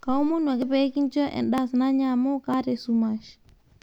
kaomonu ake peyie kinchoo endaa nanya amu kaata esumash